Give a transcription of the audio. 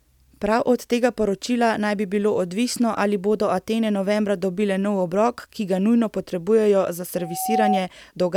Prav od tega poročila naj bi bilo odvisno, ali bodo Atene novembra dobile nov obrok, ki ga nujno potrebujejo za servisiranje dolga